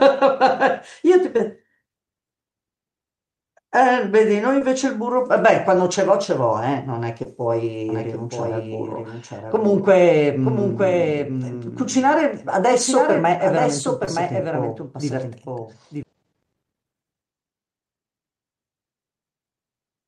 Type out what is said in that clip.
Io ti pe- Eh, vedi, noi invece il burro, eh, beh, quando ce l'ho, ce l'ho, eh, non è che puoi rinunciare al burro. Comunque, mh, cucinare adesso per me è veramente un passatempo divertente.